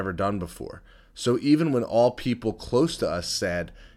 never done before. So even when all people close to us said,